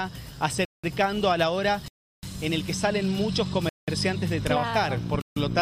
acercando a la hora en el que salen muchos comerciantes de trabajar. Por lo